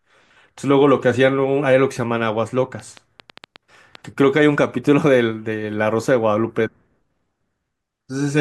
Entonces, luego lo que hacían, luego hay lo que se llaman aguas locas, que creo que hay un capítulo del, de La Rosa de Guadalupe. Entonces